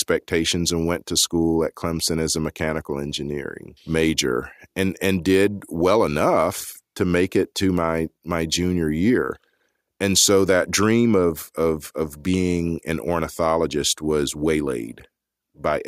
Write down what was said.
expectations and went to school at Clemson as a mechanical engineering major and and did well enough to make it to my my junior year. And so that dream of of of being an ornithologist was waylaid by